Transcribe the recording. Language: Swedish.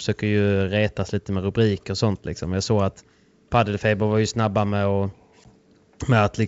försöker ju retas lite med rubriker och sånt. Liksom. Jag såg att Paddelfeber var ju snabba med, och, med att